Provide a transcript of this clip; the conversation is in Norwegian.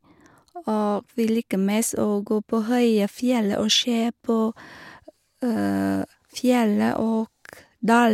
Og vi liker mest å gå på høye fjellet og se på fjellet og daler.